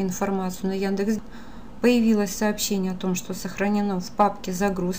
информацию на Яндекс Появилось сообщение о том, что сохранено в папке загрузки